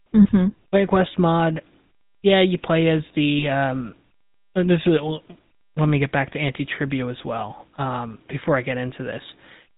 Mm-hmm. Clan Quest mod, yeah, you play as the. Um, this is. Let me get back to Anti Tribu as well um, before I get into this.